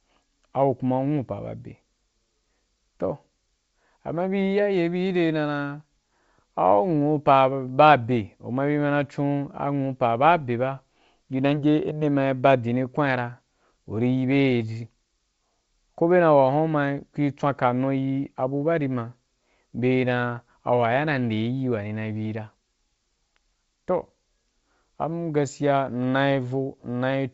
Agu kuma a nwuu apa wa ba be, toh amma bui iyaye bui gire ina dan au nwuu apa wa ba be u ma con nwu apaa baa be be in nima ba be dan wa hunua ri tswanka noyi abu baari ma be dan a waga na nde iri wani ka biyi ga? Toh abun gaskiya m nai vo m nai